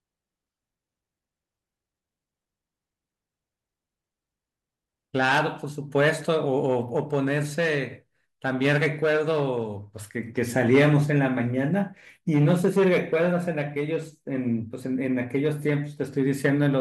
Claro, por supuesto, o, o- o ponerse, también recuerdo pues, que, que salíamos en la mañana y no sé si recuerdas en aquellos, en, pues, en, en aquellos tiempos, te estoy diciendo en